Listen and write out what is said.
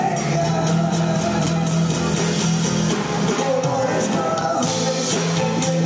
hay. Colores colores, que vienen